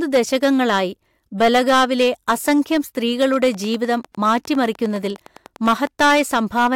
ദശകങ്ങളായി ബലഗാവിലെ അസംഖ്യം സ്ത്രീകളുടെ ജീവിതം മാറ്റിമറിക്കുന്നതില്‍ മഹത്തായ സംഭാവനയാണ്